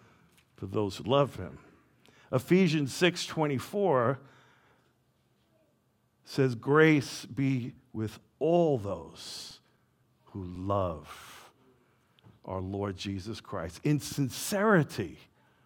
For those who love him. Ephesians 6 24 says, Grace be with all those who love our Lord Jesus Christ in sincerity.